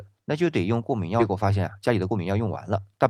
那就得用过敏药结果发现啊，家里的过敏药用完了，大